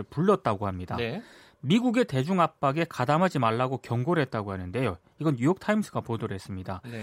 불렀다고 합니다. 네. 미국의 대중 압박에 가담하지 말라고 경고를 했다고 하는데요. 이건 뉴욕 타임스가 보도를 했습니다. 네.